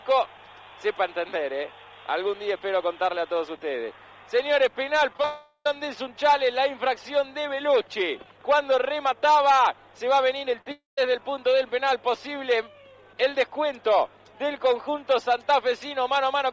sepa entender, ¿eh? Algún día espero contarle a todos ustedes. Señores, penal para Unión de Sunchales, la infracción de Veloche. Cuando remataba, se va a venir el tiro desde el punto del penal posible. El descuento del conjunto santafesino, mano a mano